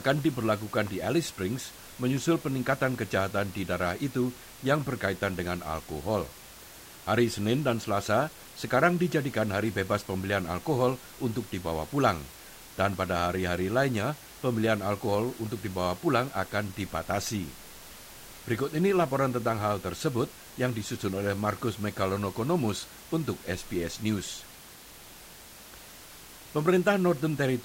akan diberlakukan di Alice Springs menyusul peningkatan kejahatan di daerah itu yang berkaitan dengan alkohol. Hari Senin dan Selasa sekarang dijadikan hari bebas pembelian alkohol untuk dibawa pulang, dan pada hari-hari lainnya pembelian alkohol untuk dibawa pulang akan dibatasi. Berikut ini laporan tentang hal tersebut yang disusun oleh Markus Mekalonokonomus untuk SBS News. Pemerintah Northern Territory